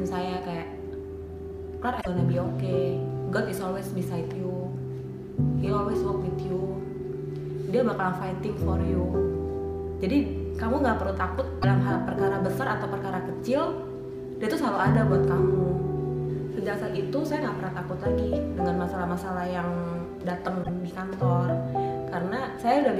saya kayak Clark gonna be okay God is always beside you He always walk with you dia bakal fighting for you jadi kamu nggak perlu takut dalam hal perkara besar atau perkara kecil dia tuh selalu ada buat kamu sejak saat itu saya nggak pernah takut lagi dengan masalah-masalah yang datang di kantor karena saya udah